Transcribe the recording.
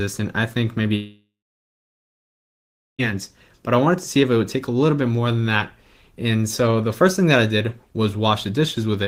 resistant, I think maybe hands, but I wanted to see if it would take a little bit more than that. And so the first thing that I did was wash the dishes with